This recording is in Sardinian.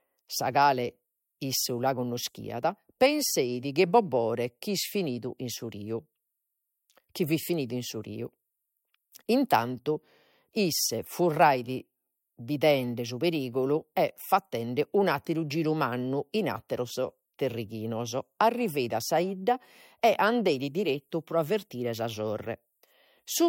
sa cale isse la connoschiat, penseit chi Bobore finidu in su riu, chi fit finidu in su riu. Intantu isse furrait bidende su perigulu e fattende un'atteru giru mannu in atteros tirighinos. Arriveit a sa 'idda e andeit direttu pro avvertire sa sorre.